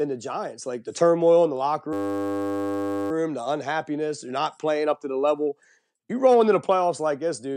than the Giants. Like the turmoil in the locker room, the unhappiness. they are not playing up to the level. You roll into the playoffs like this, dude.